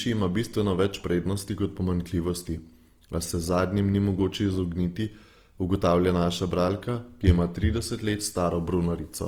ima bistveno več prednosti kot pomanjkljivosti, a se zadnjim ni mogoče izogniti, ugotavlja naša bralka, ki ima trideset let staro brunarico.